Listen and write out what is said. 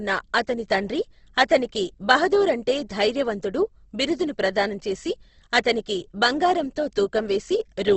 అతని తండ్రి అతనికి బహదూర్ అంటే ధైర్యవంతుడు బిరుదును ప్రదానం చేసి, అతనికి బంగారంతో తూకం వేసి, రూ.